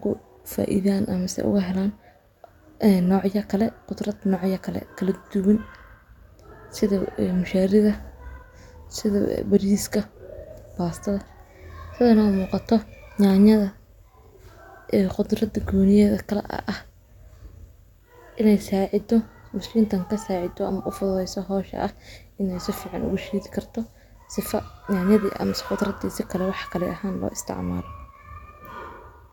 macaanayn, waxaa loo isticmaalaa in badan kafiga lagu daro sibidhka, waxaana ka shaqeeya shaqaalaha beeraha ee kuwaas oo qaata hawlo.